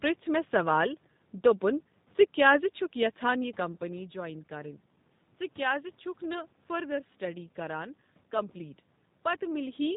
پرٛژھ مےٚ سوال دوٚپُن ژٕ کیازِ چھکھ یَژھان یہِ کَمپٔنی جویِن کَرٕنۍ۔ ژٕ کیازِ چُھکھ نہٕ فٔردر سِٹڈی کران کَمپٕلیٖٹ پَتہٕ مِلۍ ہی